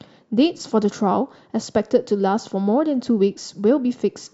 dates for the trial expected to last for more than two weeks will be fixed